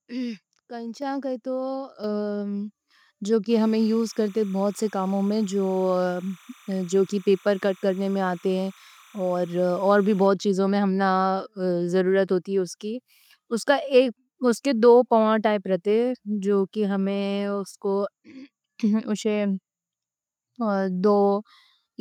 کنچی بولتے جو کہ ہم یوز کرتے بہت سے کاموں میں، جو کہ پیپر کٹ کرنے میں آتے، اور بہت چیزوں میں ہمنا ضرورت ہوتی۔ اس کے دو پارٹس رہتے۔ جو کہ ہم اسے